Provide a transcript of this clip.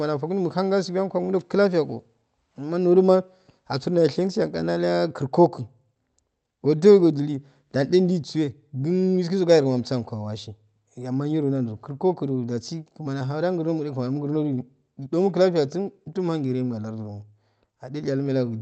kmani akokun muhan gasibi ankundo clakiyako amma nojuma asun ju shinshi anga natayaurkoku ado ojili jan eh disuwe gi miskinso gayeroke amso ango awasi niro amma niro nan joju karkokuju jusi kmani ahacha grnoju mode fagma arnodu ijomo clafiyasun umdom hamgeremo arjirmo clafiyasun umdom hamgeremo arjirmo ajech ai melago